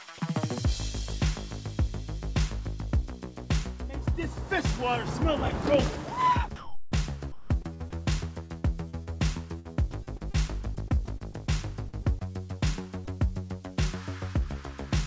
Makes this fish water smell like rope.